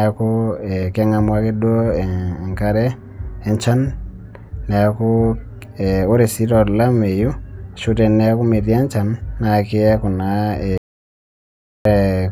Neeku kengamu akeduo enkare enjan neeku ore sii tolameyu ashuu teneeku metii enjan naa keeku naa ore